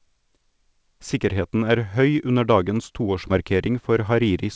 Sikkerheten er høy under dagens toårsmarkering for Hariris